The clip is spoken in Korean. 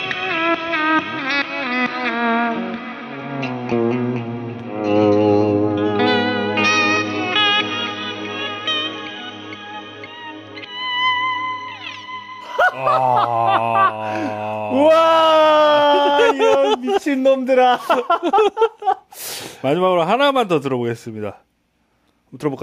네. 아. 이런 미친 놈들아. 마지막으로 하나만 더 들어보겠습니다. 들어볼까요?